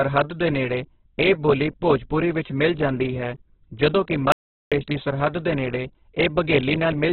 ਸਰਹੱਦ ਦੇ ਨੇੜੇ, ਇਹ ਬੋਲੀ ਭੋਜਪੁਰੀ ਵਿੱਚ ਮਿਲ ਜਾਂਦੀ ਹੈ, ਜਦੋਂ ਕਿ ਮੱਧ ਪ੍ਰਦੇਸ਼ ਦੀ ਸਰਹੱਦ ਦੇ ਨੇੜੇ ਇਹ ਬਘੇਲੀ ਨਾਲ ਮਿਲ